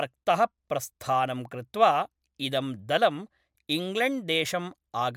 प्रस्थानं कृत्वा इदं दलम् इङ्ग्लेण्ड्देशम्